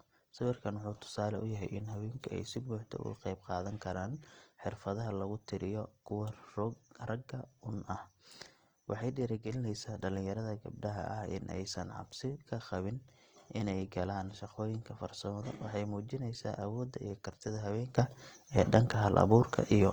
Sawirkan wuxuu tusaale u yahay in haweenku ay si buuxda uga qayb qaadan karaan xirfadaha lagu tiriyo kuwo ragga uun ah. Waxay dhiirrigelinaysaa dhalinyarada gabdhaha ah in aysan cabsi ka qabin inay galaan shaqooyinka farsamada, waxayna muujinaysaa awoodda iyo kartida haweenka ee dhanka hal-abuurka iyo